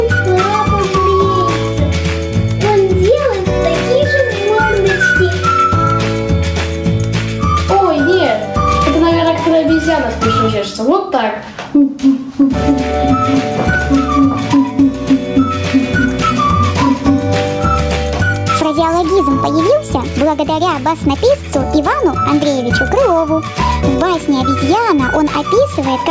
папа бреется. Он Ой, нет, это, наверное, когда обезьяна спешит. Вот так. Фразеологизм появился благодаря баснописцу Ивану Андреевичу Крылову. В басне «Обезьяна» он описывает,